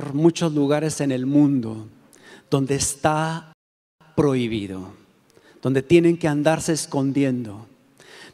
muchos lugares en el mundo donde está prohibido, donde tienen que andarse escondiendo.